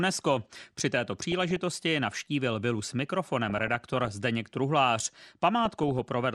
UNESCO. Při této příležitosti navštívil vilu s mikrofonem redaktor Zdeněk Truhlář. Památkou ho provedl